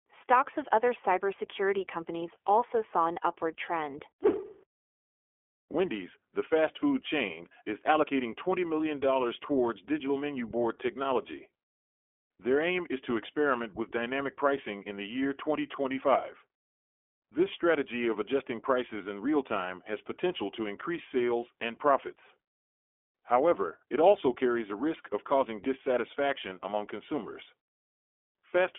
Stocks of other cybersecurity companies also saw an upward trend. Wendy's, the fast food chain, is allocating $20 million towards digital menu board technology. Their aim is to experiment with dynamic pricing in the year 2025. This strategy of adjusting prices in real time has potential to increase sales and profits. However, it also carries a risk of causing dissatisfaction among consumers. Fast